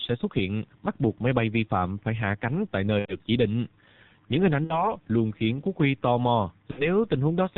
sẽ xuất hiện, bắt buộc máy bay vi phạm phải hạ cánh tại nơi được chỉ định. Những hình ảnh luôn khiến Quốc Huy tò mò là nếu tình huống đó